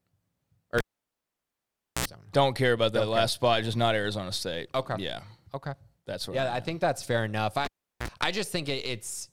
Or Arizona? Don't care about that last spot, just not Arizona State. Okay. Yeah. Okay. That's what. Yeah, I, I think that's fair enough. I, I just think it, it's.